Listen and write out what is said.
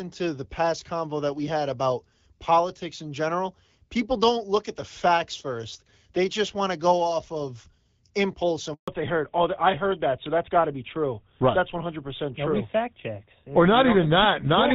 into the past convo that we had about politics in general. People don't look at the facts first. They just want to go off of impulse and what they heard. Oh, I heard that, so that's got to be true. Right. That's 100% true. Nobody fact checks. It's, or not know, even that. Not no,